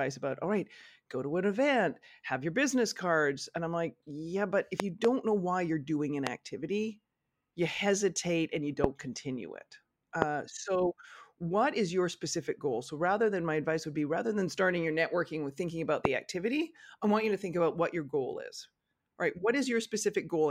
advice about all right go to an event have your business cards and i'm like yeah but if you don't know why you're doing an activity you hesitate and you don't continue it. Uh, so, what is your specific goal? So, rather than my advice would be rather than starting your networking with thinking about the activity, I want you to think about what your goal is. All right, what is your specific goal?